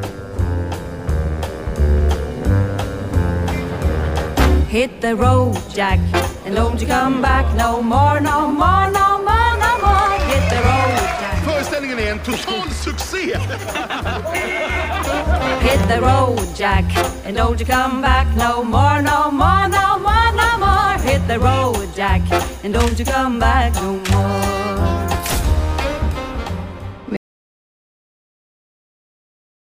Hit the road, Jack, and don't you come back no more, no more, no more Inspelningen är en total succé! Hit the road Jack and don't you come back no more, no more, no more, no more Hit the road Jack and don't you come back no more Vad Pappa